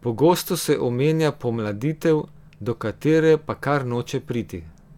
Pogosto se omenja pomladitev, do katere pa kar noče priti.